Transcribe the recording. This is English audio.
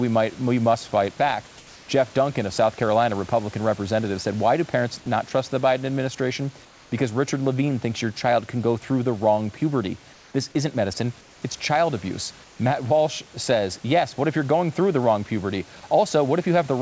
We might we must fight back." Jeff Duncan of South Carolina, Republican representative, said, Why do parents not trust the Biden administration? Because Richard Levine thinks your child can go through the wrong puberty. This isn't medicine, it's child abuse. Matt Walsh says, Yes, what if you're going through the wrong puberty? Also, what if you have the